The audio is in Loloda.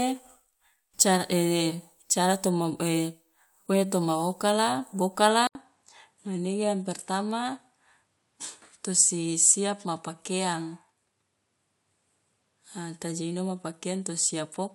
car- cara to ma pokonya to ma wokala bokala manege yang pertama to si siap ma pakeang, a ta je ino ma pakeang to siap